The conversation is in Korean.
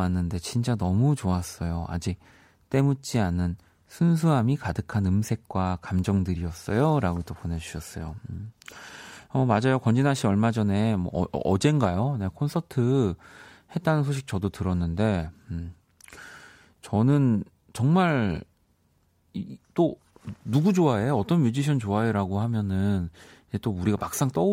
진짜 너무 좋았어요. 아직 때묻지 않은 순수함이 가득한 음색과 감정들이었어요. 라고 또 보내주셨어요. 음. 어, 맞아요. 권진아 씨 얼마 전에, 뭐, 어, 어 어젠가요? 네, 콘서트 했다는 소식 저도 들었는데, 음. 저는 정말, 이, 또, 누구 좋아해? 어떤 뮤지션 좋아해? 라고 하면은, 이제 또 우리가 막상